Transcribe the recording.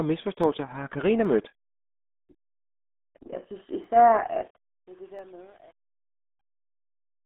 misforståelse har Karina mødt? Jeg synes især, at det er det der med, at folk tror, at